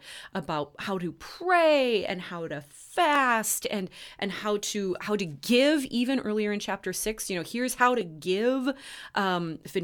about how to pray and how to fast and and how to how to give even earlier in chapter 6, you know, here's how to give um